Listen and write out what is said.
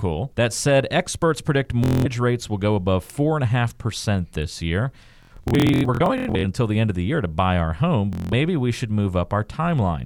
that said experts predict mortgage rates will go above 4.5% this year. We were going to wait until the end of the year to buy our home, maybe we should move up our timeline.